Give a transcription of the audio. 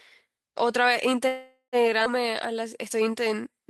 otra vez integrándome a las, estoy inten-